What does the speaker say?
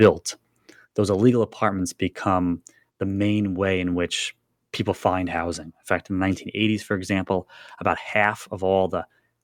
built, those illegal apartments become the main way in which people find housing. In fact, in the 1980s, for example, about half of all the